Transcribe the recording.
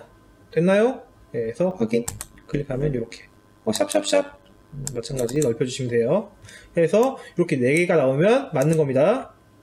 됐나요? 네, 그래서 확인 클릭하면 이렇게 어 샵샵샵 마찬가지 넓혀주시면 돼요. 그래서 이렇게 4개가 나오면 맞는 겁니다.